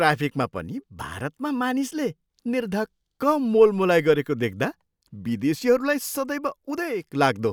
ट्राफिकमा पनि भारतमा मानिसले निर्धक्क मोलमोलाई गरेको देख्दा विदेशीहरूलाई सदैव उदेक लाग्दो